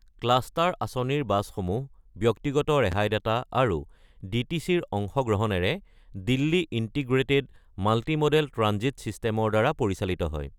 Cluster আঁচনিৰ বাছসমূহ ব্যক্তিগত ৰেহাইদাতা আৰু ডিটিচিৰ অংশগ্ৰহণেৰে দিল্লী ইন্টিগ্ৰেটেড মাল্টি-মডেল ট্ৰানজিট ছিষ্টেমৰ দ্বাৰা পৰিচালিত হয়।